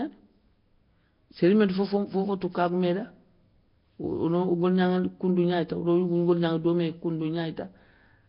gnani, séré yimé nti fofom fofotou kagoumé da, woyrono ogolignaŋa koundou gnay ta odo yougou ngolignanŋa doméya koundou gnay ta.